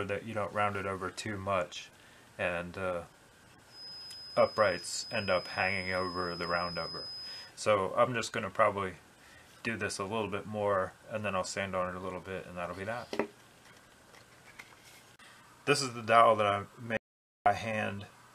that you don't round it over too much and uh, uprights end up hanging over the round over. So I'm just going to probably do this a little bit more and then I'll sand on it a little bit and that'll be that. This is the dowel that I made by hand